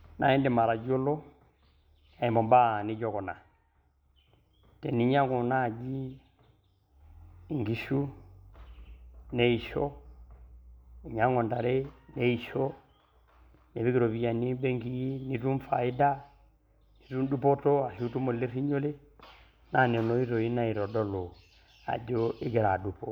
naa indim atoyolo eimu imbaa nijo kuna, tininyang'u enaaji inkishu neisho, inyang'u intare neisho, nipik iropiyiani benkii nitum faida nitum dupoto ashu itum olirinyore naa nelo oitoi naitodolu ajo igira adupo